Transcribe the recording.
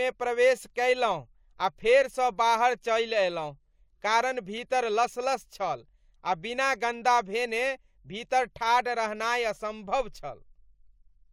प्रवेश कयलहुँ आ फेरसँ बाहर चलि अयलहुँ कारण भीतर लसलस छल आ बिना गन्दा भेने भीतर ठाढ़ रहनाय असम्भव छल।